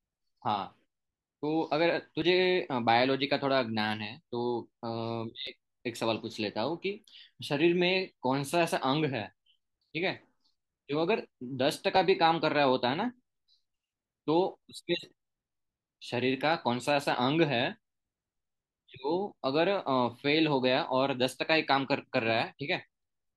हाँ तो अगर तुझे बायोलॉजी का थोड़ा ज्ञान है तो अ, मैं एक सवाल पूछ लेता हूँ कि शरीर में कौन सा ऐसा अंग है ठीक है जो अगर दस टका भी काम कर रहा होता है ना तो उसके शरीर का कौन सा ऐसा अंग है जो अगर फेल हो गया और दस टका ही काम कर कर रहा है ठीक है